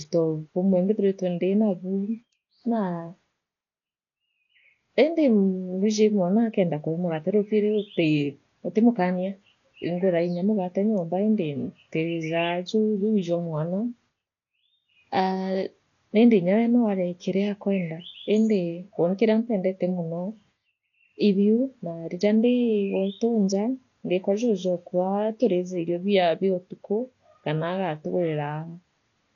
unto bumwe mbithirite ndinabu naa indi nwiiji mwanakenda kuria mugate nukiri utii utiimu kania inguraa nya mugate nyomba indi ntirijaa juu juu ii jwa mwana aa indi inyawe no arie kiriakwenda indi kiria mpendete mono i biu na ririria ndi gwetu njaa ndii kwa juuju okwa turijaa irio bia irio biotuku kanaagatugurira